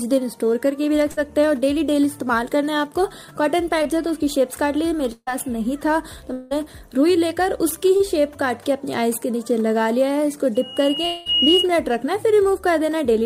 दिन स्टोर करके भी रख सकते हैं और डेली डेली इस्तेमाल करना है आपको कॉटन पैड जो तो उसकी शेप्स काट लिए मेरे पास नहीं था तो मैंने रुई लेकर उसकी ही शेप काट के अपनी आइस के नीचे लगा लिया है इसको डिप करके बीस मिनट रखना है फिर रिमूव कर देना डेली